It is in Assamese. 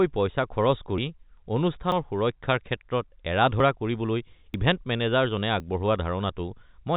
পইচা খৰচ কৰি অনুষ্ঠানৰ সুৰক্ষাৰ ক্ষেত্ৰত এৰা-ধৰা কৰিবলৈ ইভেণ্ট মেনেজাৰজনে আগবঢ়োৱা ধাৰণাটো